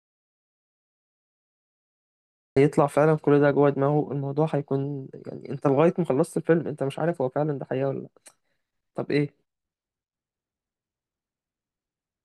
هيطلع فعلا كل ده جوه دماغه الموضوع هيكون يعني انت لغاية ما خلصت الفيلم انت مش عارف هو فعلا ده حقيقة ولا لا طب ايه